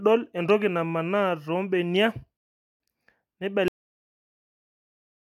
Idol entoki namanaa toombenia nebelekeny